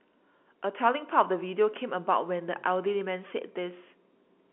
a telling part of the video came about when the elderly man said this